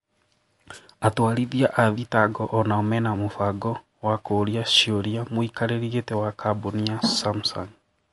Atwarithia a thitango onao mena mubango wa kuria ciuria muikariri giti wa kambuni ya Samsang.